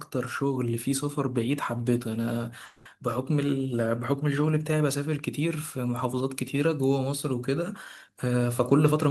أكتر شغل فيه سفر بعيد حبيته أنا بحكم ال... بحكم الشغل بتاعي بسافر كتير في محافظات كتيرة جوه مصر وكده آه، فكل فترة